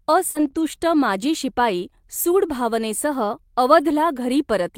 असंतुष्ट माजी शिपाई सूडभावनेसह अवधला घरी परतले.